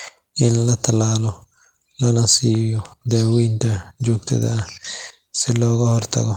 in la talaalo lana siiyo daaweynta joogtada ah si looga hortago